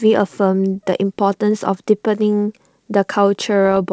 reaffirmed the importance of deepening the cultural